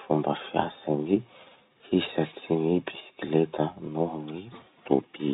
fomba fiasan'ny hisatrin'ny bisikileta noho gny tobily?